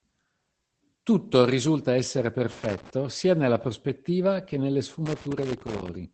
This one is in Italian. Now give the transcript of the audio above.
Tutto risulta essere perfetto sia nella prospettiva che nelle sfumature dei colori.